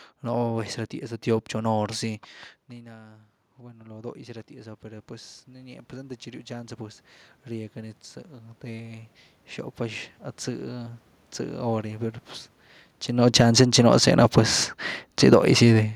nú vez ratyeza tiop chon hor zy ni na bueno lo dóhgy zy ratiez’a vá per pues ni nýa per einty tchiryw chance’a pues rye ca ni de xop a tzë-tzë hor gy, chi nu chance einty chi nú zëny ah pues tchi dogy xy